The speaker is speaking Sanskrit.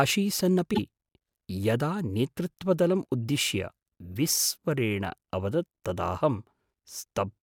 सन्नपि यदा नेतृत्वदलम् उद्दिश्य विस्वरेण अवदत् तदाहं स्तब्धः